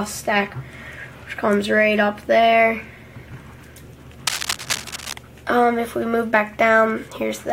stack which comes right up there. Um, if we move back down, here's